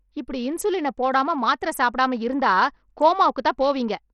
இப்டி இன்சுலினை போடாம, மாத்திரை சாப்பிடாம இருந்தா, கோமாக்குதான் போவீங்க.